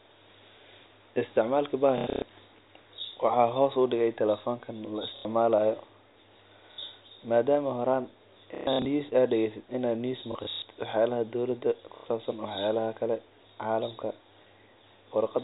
Isticmaalka bahshan waxaa hoos udigay telefonka madama horaan inaad war maqasho bahshan ayaa lagu